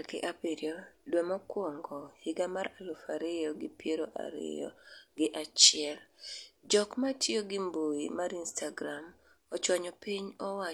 gi abiriyo dwe mokwongo higa mar aluf ariyo gi piero ariyo gi achiel jok matiyo gi mbui mar Instagram ochwanyo piny